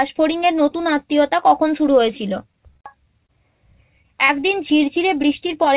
ঘাসফড়িং এর নতুন আত্মীয়তা কখন শুরু হয়েছিল একদিন ঝিরঝিরে বৃষ্টির পরে